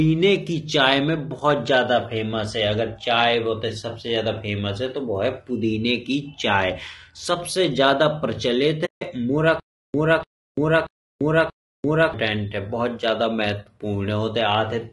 पुडिने की चाय में बहुत ज़्यादा प्रसिद्ध है। चाय में उतने सबसे ज़्यादा प्रसिद्ध है तो वह है पुडिने की चाय सबसे ज़्यादा प्रचलित मोरक्को महत्वपूर्ण है बहुत ज़्यादा महत्वपूर्ण है। उतने आतिथ्य